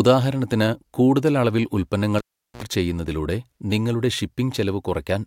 ഉദാഹരണത്തിന്, കൂടുതൽ അളവിൽ ഉൽപ്പന്നങ്ങൾ ചെയ്യുന്നതിലൂടെ നിങ്ങളുടെ ഷിപ്പിംഗ് ചെലവ് കുറയ്ക്കാൻ